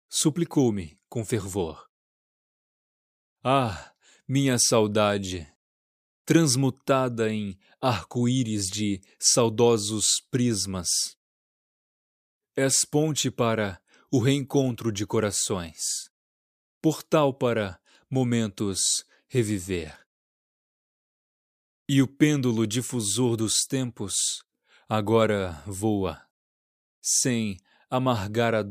suplicou-me com fervor. Ah, minha saudade, transmutada em arco-íris de saudosos prismas. És ponte para o reencontro de corações, portal para momentos reviver. E o pêndulo difusor dos tempos agora voa, sem amargar a